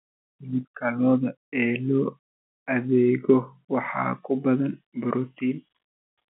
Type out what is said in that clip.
Hilibka lo'da ee loo adeego waxaa ku badan borotiin.